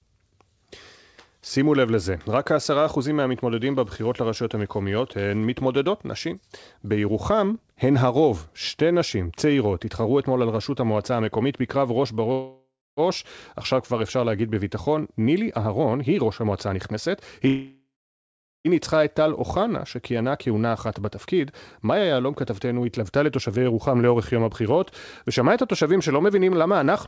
שימו לב לזה, רק כעשרה אחוזים מהמתמודדים בבחירות לרשויות המקומיות הן מתמודדות, נשים. בירוחם הן הרוב, שתי נשים צעירות התחרו אתמול על ראשות המועצה המקומית בקרב ראש בראש, עכשיו כבר אפשר להגיד בביטחון, נילי אהרון היא ראש המועצה הנכנסת, היא ניצחה את טל אוחנה שכיהנה כהונה אחת בתפקיד. מאיה יהלום כתבתנו התלוותה לתושבי ירוחם לאורך יום הבחירות, ושמעה את התושבים שלא מבינים למה אנחנו